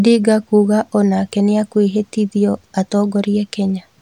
Odinga kuga onake nĩekũĩhĩtithio atongorie Kenya.